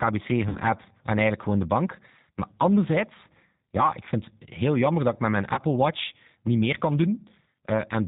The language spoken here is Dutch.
KBC, hun app en eigenlijk gewoon de bank. Maar anderzijds, ja, ik vind het heel jammer dat ik met mijn Apple Watch niet meer kan doen. Eh, en